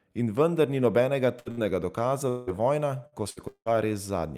In vendar ni nobenega trdnega dokaza, je vojna, ko se konča, res zadnja.